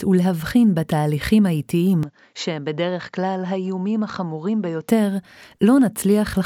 ולהבחין בתהליכים האיטיים, שהם בדרך כלל האיומים החמורים ביותר, לא נצליח